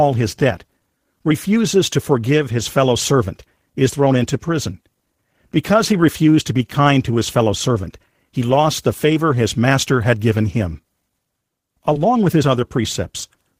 his debt, refuses to forgive his fellow servant is thrown into prison. Because he refused to be kind to his fellow servant, he lost the favor his master had given him. Along with his other precepts,